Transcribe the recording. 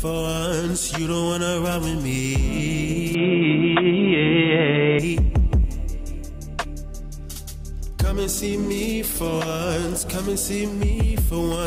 once. You don't wanna run with me. Come and see me for once, come and see me for